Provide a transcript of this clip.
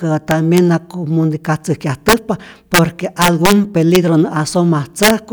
tambien na comunicatzäjkyajtäjpa por que algun peligro nä asomatzäjku,